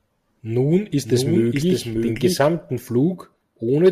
Nun ist es möglich, den gesamten Flug ohne